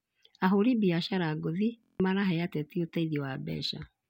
Ahũri biacara ngũthi nĩmarahe ateti ũteithio wa mbeca